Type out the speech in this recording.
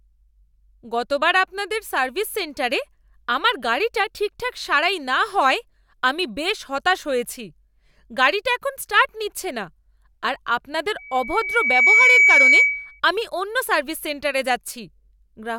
গতবার আপনাদের সার্ভিস সেন্টারে আমার গাড়িটা ঠিকঠাক সারাই না হওয়ায় আমি বেশ হতাশ হয়েছি। গাড়িটা এখন স্টার্ট নিচ্ছে না আর আপনাদের অভদ্র ব্যবহারের কারণে আমি অন্য সার্ভিস সেন্টারে যাচ্ছি।